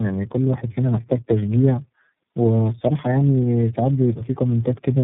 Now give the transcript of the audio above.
يعني كل واحد فينا محتاج تشجيع والصراحة يعني ساعات بيبقى في كومنتات كده